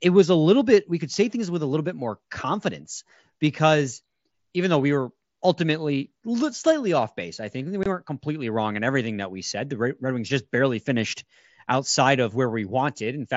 it was a little bit we could say things with a little bit more confidence because even though we were ultimately slightly off base. I think we weren't completely wrong in everything that we said. The Red Wings just barely finished outside of where we wanted. In